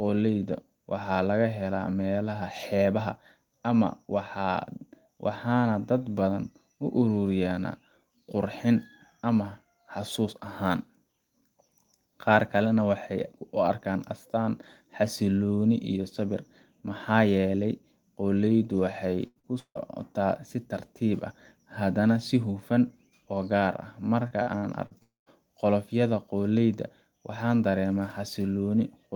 qoolleyda waxaa laga helaa meelaha xeebaha ah, waxaana dad badan u ururiyaan qurxin ahaan ama xasuus ahaan. Qaar kalena waxay u arkaan astaan xasillooni iyo sabir, maxaa yeelay qoolleydu waxay ku socotaa si tartiib ah, haddana si hufan oo gaar ah. Marka aan arko qolofyada qoolleyda, waxaan dareemaa xasillooni,